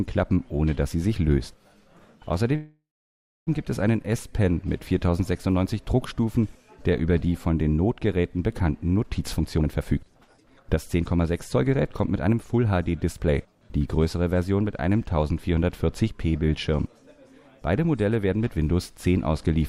klappen, ohne dass sie sich löst. Außerdem gibt es einen S-Pen mit 4096 Druckstufen, der über die von den Notgeräten bekannten Notizfunktionen verfügt. Das 10,6 Zoll Gerät kommt mit einem Full HD Display, die größere Version mit einem 1440p Bildschirm. Beide Modelle werden mit Windows 10 ausgeliefert.